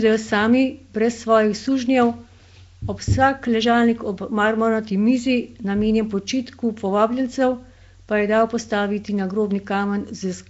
pridejo sami, brez svojih sužnjev, ob vsak ležalnik ob marmornati mizi, namenjen počitku povabljencev, pa je dal postaviti nagrobni kamen z